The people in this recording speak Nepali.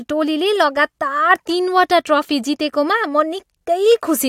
टोलीले लगातार तिनवटा ट्रफी जितेकामा म निकै खुसी